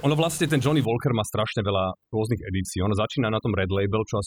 ono vlastne ten Johnny Walker má strašne veľa rôznych edícií. On začína na tom Red Label, čo asi